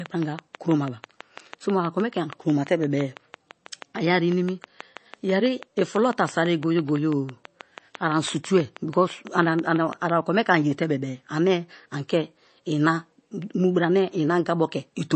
gbori-anga kuroma te bebe-e ayai ye iniim, yeri fulo te a soi goye-goye a ani sutue because a okome ke ani ye te bebe-e ane ani ke ina mu bra ane ina-angabo ke